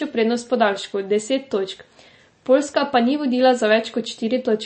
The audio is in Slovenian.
prednost v podaljšku, deset točk, Poljska pa ni vodila za več kot štiri